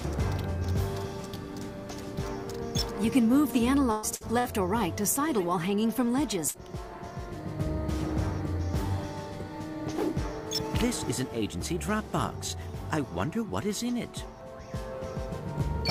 You can move the analog stick left or right to sidle while hanging from ledges. This is an agency drop box. I wonder what is in it.